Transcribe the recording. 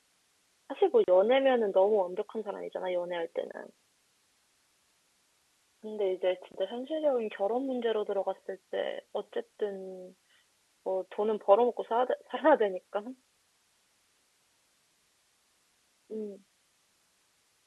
사실 뭐 연애면은 너무 완벽한 사람이잖아, 연애할 때는. 근데 이제 진짜 현실적인 결혼 문제로 들어갔을 때, 어쨌든, 뭐 돈은 벌어먹고 사, 살아야 되니까. 음,